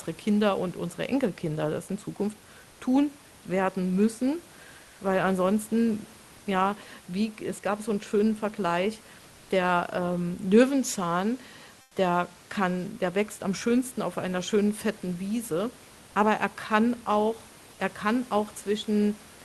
Kinder und unsere Enkelkinder das in Zukunft tun werden müssen, weil ansonsten, ja, wie es gab so einen schönen Vergleich, der ähm, Löwenzahn, der kann, der wächst am schönsten auf einer schönen fetten Wiese aber er kann auch, er kann auch zwischen